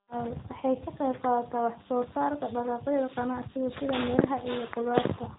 Waxay ka qaybqaadataa wax-soo-saarka dalagyada ganacsiga sida miraha iyo khudaarta.